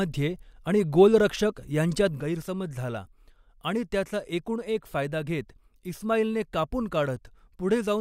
आणि गोलरक्षक यांच्यात गैरसमज झाला, आणि त्याचा एकूणएक फायदा घेत इस्माईलने कापून काढत पुढे जाऊन